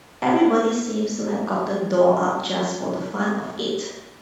everybody seems to have gotten dolled up just for the fun of IT